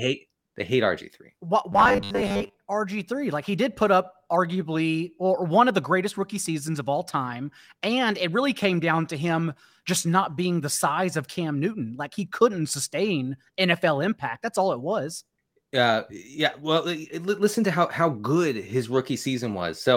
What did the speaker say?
hate they hate RG3. Why, why do they hate RG3? Like he did put up arguably or one of the greatest rookie seasons of all time, and it really came down to him just not being the size of Cam Newton. Like he couldn't sustain NFL impact. That's all it was. Uh, yeah. Well, listen to how how good his rookie season was. So